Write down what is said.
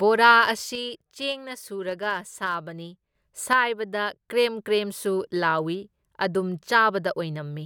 ꯕꯣꯔꯥ ꯑꯁꯤ ꯆꯦꯡꯅ ꯁꯨꯔꯒ ꯁꯥꯕꯅꯤ, ꯁꯥꯢꯕꯗ ꯀ꯭ꯔꯦꯝ ꯀ꯭ꯔꯦꯝꯁ ꯂꯥꯎꯢ, ꯑꯗꯨꯝ ꯆꯥꯕꯗ ꯑꯣꯏꯅꯝꯃꯤ꯫